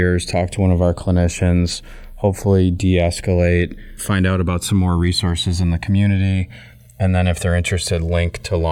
peers, talk to one of our clinicians, hopefully de-escalate, find out about some more resources in the community, and then if they're interested, link to